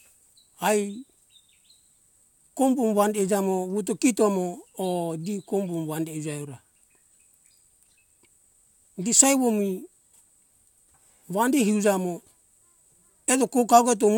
ai kombu wande iuja mo wutu kito mo oh gi kombu wande iuja eora di sai wumu wandi iuja mo eno ko kago eto mo